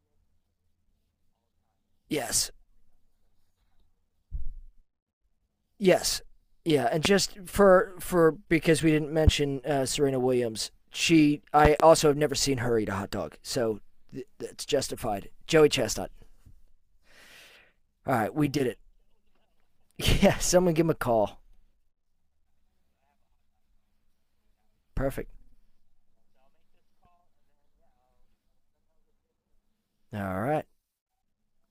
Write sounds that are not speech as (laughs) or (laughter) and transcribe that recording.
Yes, yes, yeah. And just for for because we didn't mention uh, Serena Williams, she I also have never seen her eat a hot dog, so th- that's justified. Joey Chestnut. All right, we did it. (laughs) Yeah, someone give him a call. Perfect. All right.